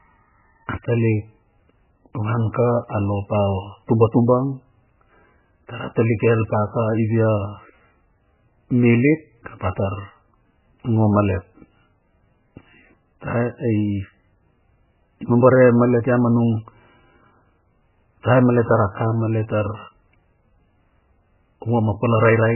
A talik van ka a lo pa o tubatuban tar a talik elpa ka ivia mi lik ap a tar ngo malet. Ai ima bare malet a manung taem malet tar a kam malet tar vua mapala rairai